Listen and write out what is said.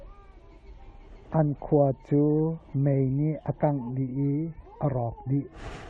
ah naa nuam maw?